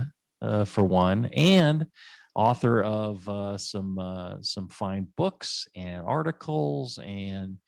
uh, for one, and author of some some fine books and articles, and